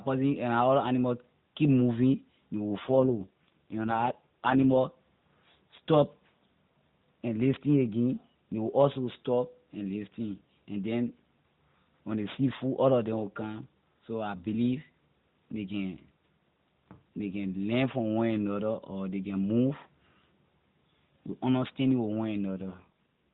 person la other animal keep moving they will follow and when la animal stop and listen again ley will also stop and listen and then when ley see food all alor them will come so I believe ley can ley can learn from one another or ley can move with understanding with one another.